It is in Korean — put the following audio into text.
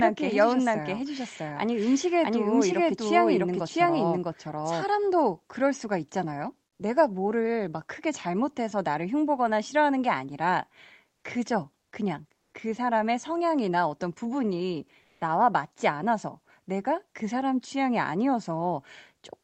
이렇게 여운남게 해주셨어요. 아니, 음식에도 이렇게 취향이 있는 것처럼 사람도 그럴 수가 있잖아요? 내가 뭐를 막 크게 잘못해서 나를 흉보거나 싫어하는 게 아니라 그저 그냥 그 사람의 성향이나 어떤 부분이 나와 맞지 않아서 내가 그 사람 취향이 아니어서